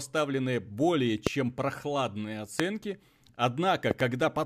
поставлены более чем прохладные оценки. Однако, когда